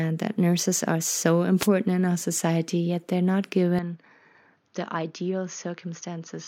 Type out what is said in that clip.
that nurses are so important in our society, yet they're not given the ideal circumstances